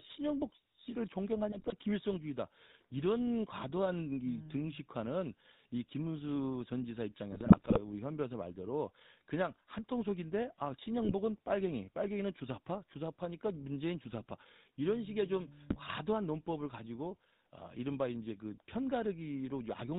신영복 씨를 존경하니까 김일성주의다. 이런 과도한 이 음. 등식화는 이 김문수 전 지사 입장에서는 아까 우리 현 변호사 말대로 그냥 한통속인데 아 친형복은 빨갱이, 빨갱이는 주사파, 주사파니까 문재인 주사파 이런 식의 좀 음. 과도한 논법을 가지고 아, 이른바 이제 그 편가르기로 악용될